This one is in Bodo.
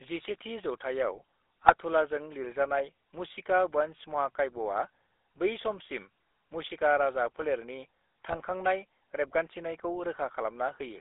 "11थि जौथाइआव अथुलाजों लिरजानाय मुशिका-वंश महाकाव्यआ, बै समसिम मुशिका राजा फोलेरनि थांखांनाय रेबगान्थिनायखौ रोखा खालामना होयो।"